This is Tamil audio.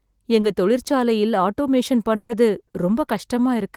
எங்க தொழிற்சாலையில் ஆட்டோமேசன் பண்றது ரொம்ப கஷ்டமா இருக்கு.